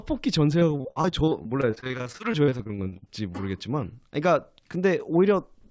떡볶이 전세하고 아 저 몰라요. 제가 술을 좋아해서 그런 건지 모르겠지만, 그러니까 근데 오히려